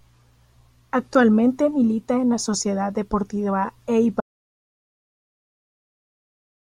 Actualmente milita en la Sociedad Deportiva Eibar